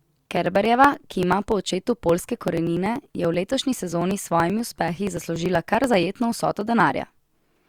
Kerberjeva, ki ima po očetu poljske korenine, je v letošnji sezoni s svojimi uspehi zaslužila kar zajetno vsoto denarja.